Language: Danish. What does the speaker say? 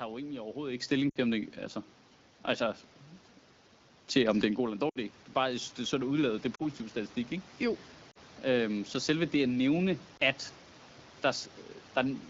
tager jo egentlig overhovedet ikke stilling til, om det, altså, altså, til, om det er en god eller en dårlig Det er bare, det, sådan det udladet, det er positiv statistik, ikke? Jo. Øhm, så selve det at nævne, at der, der er